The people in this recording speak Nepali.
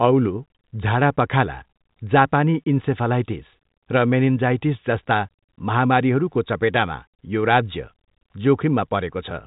औलो, झाडापखाला, जापानी इन्सेफलाइटिस र मेनिन्जाइटिस जस्ता महामारीहरूको चपेटामा यो राज्य जोखिममा परेको छ।